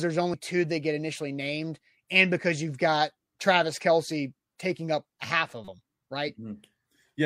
there's only two that get initially named, and because you've got Travis Kelce taking up half of them, right? Mm-hmm. Yeah,